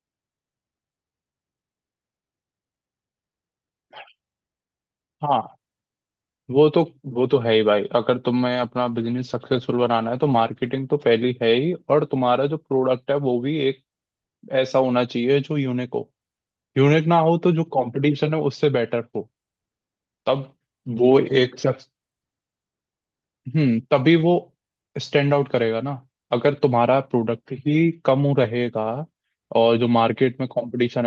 हाँ वो तो वो तो है ही भाई अगर तुम्हें अपना बिजनेस सक्सेसफुल बनाना है तो मार्केटिंग तो पहली है ही और तुम्हारा जो प्रोडक्ट है वो भी एक ऐसा होना चाहिए जो यूनिक हो यूनिक ना हो तो जो कंपटीशन है उससे बेटर हो तब वो एक हम्म तभी वो स्टैंड आउट करेगा ना अगर तुम्हारा प्रोडक्ट ही कम रहेगा और जो मार्केट में कंपटीशन